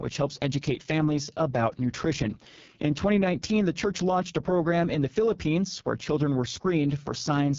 which helps educate families about nutrition. In 2019, the church launched a program in the Philippines where children were screened for signs